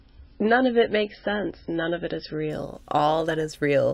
None of it makes sense. None of it is real. All that is real